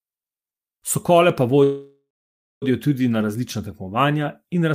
Sokole pa vodijo tudi na različna tekmovanja in